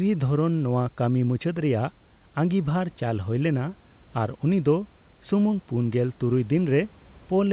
ᱥᱨᱤᱫᱷᱚᱨᱚᱱ ᱱᱚᱣᱟ ᱠᱟᱹᱢᱤ ᱢᱩᱪᱟᱹᱫ ᱨᱮᱭᱟᱜ ᱟᱹᱜᱤᱵᱷᱟᱨ ᱪᱟᱞ ᱦᱳᱭ ᱞᱮᱱᱟ ᱟᱨ ᱩᱱᱤᱫᱚ ᱥᱩᱢᱩᱝ ᱯᱩᱱᱜᱮᱞ ᱛᱩᱨᱩᱭ ᱫᱤᱱ ᱨᱮ ᱯᱳᱞ